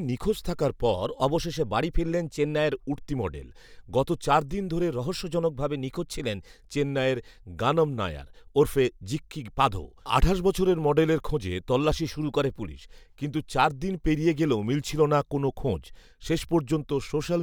নিখোঁজ থাকার পর অবশেষে বাড়ি ফিরলেন চেন্নাইয়ের উঠতি মডেল৷ গত চার দিন ধরে রহস্যজনকভাবে নিখোঁজ ছিলেন চেন্নাইয়ের গানম নায়ার ওরফে জিক্কি পাধো৷ আঠাশ বছরের মডেলের খোঁজে তল্লাশি শুরু করে পুলিশ৷ কিন্তু চার দিন পেরিয়ে গেলেও মিলছিল না কোনও খোঁজ৷শেষপর্যন্ত সোশ্যাল